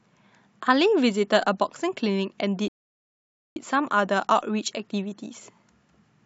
Ali visited a boxing clinic and did some other outreach activities